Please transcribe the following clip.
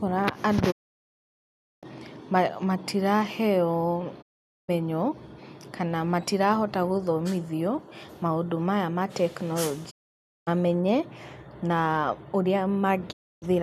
andũ matiraheo ũmenyo, kana matirahota gũthomithio maũndũ maya ma tekinorojĩ mamenye, na ũrĩa mangĩhũthĩra